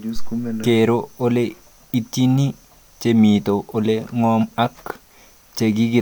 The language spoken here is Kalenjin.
Kero ole itchini che mito ole ng'om ak che